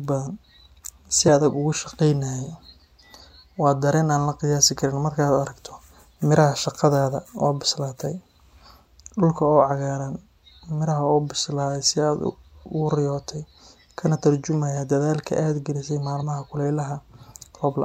badan si adag uga shaqeynayay. Waa dareen aan la qiyaasi karin markaad aragto miraha shaqadaada oo bislaaday, dhulka oo cagaaran, midhaha oo u bislaaday sidii aad u riyootay, kana tarjumaya dadaalka aad gelisay maalmaha kulaylaha, roob